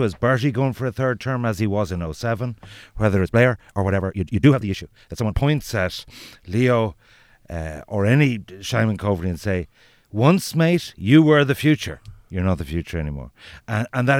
was Bertie going for a third term as he was in 07, whether it's Blair or whatever, you, you do have the issue that someone points at Leo uh, or any Simon Coveney and say, once, mate, you were the future. You're not the future anymore. And, and that